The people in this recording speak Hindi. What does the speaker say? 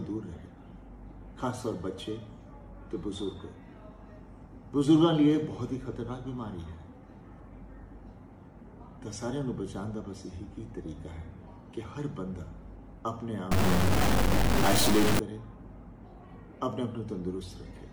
दूर खास खासतौर बच्चे तो बुजुर्ग बुजुर्गों लिए बहुत ही खतरनाक बीमारी है तो सारे को नु का बस यही की तरीका है कि हर बंदा अपने आप नु आइसोलेट करे अपने आप तंदुरुस्त रखे